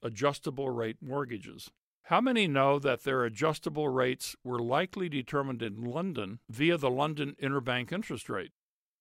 adjustable rate mortgages? How many know that their adjustable rates were likely determined in London via the London Interbank Interest Rate?